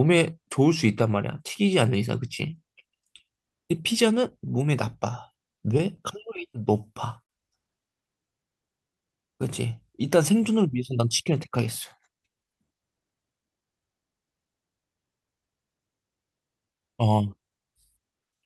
몸에 좋을 수 있단 말이야. 튀기지 않는 이상, 그치? 근데 피자는 몸에 나빠. 왜? 칼로리도 높아. 그치? 일단 생존을 위해서 난 치킨을 택하겠어. 어,